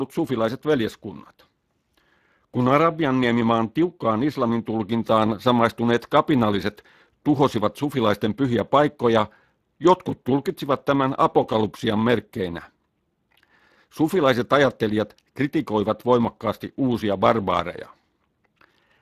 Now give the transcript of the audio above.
sufilaiset veljeskunnat. Kun Arabian niemimaan tiukkaan islamin tulkintaan samaistuneet kapinalliset tuhosivat sufilaisten pyhiä paikkoja, jotkut tulkitsivat tämän apokalypsian merkkeinä. Sufilaiset ajattelijat kritikoivat voimakkaasti uusia barbaareja.